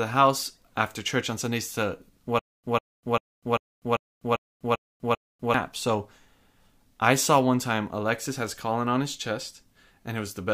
the house after church on Sundays to whatever, nap. So I saw one time Alexis has Colin on his chest, and it was the best